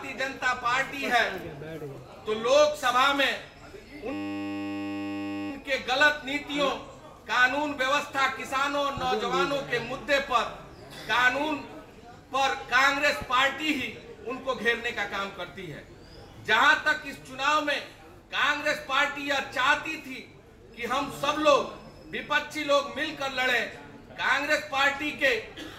जनता party है तो लोकसभा में उनके गलत नीतियों कानून व्यवस्था किसानों नौजवानों के मुद्दे पर कानून पर कांग्रेस पार्टी ही उनको घेरने का काम करती है जहां तक इस चुनाव में कांग्रेस पार्टी यह चाहती थी कि हम सब लोग विपक्षी लोग मिलकर लड़े कांग्रेस पार्टी के